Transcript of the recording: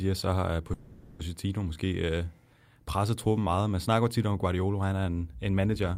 siger, så har Positino måske øh, presset truppen meget. Man snakker tit om Guardiola, han er en, en manager,